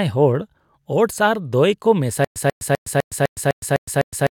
ᱦᱚᱲ ᱳᱴᱥ ᱟᱨ ᱫᱚᱭ ᱠᱚ ᱢᱮᱥᱟᱭᱟ